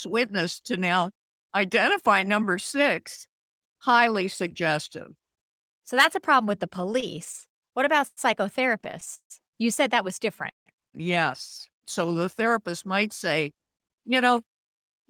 witness to now identify number six, highly suggestive. So that's a problem with the police. What about psychotherapists? You said that was different. Yes. So the therapist might say, you know,